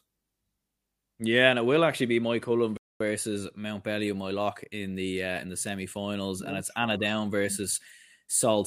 Yeah, and it will actually be Moycullen versus Mount Belly my lock in the uh, in the semi-finals, and it's Annaghdown versus Salt